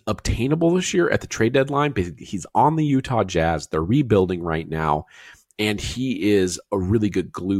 obtainable this year at the trade deadline, but he's on the Utah Jazz. They're rebuilding right now, and he is a really good glue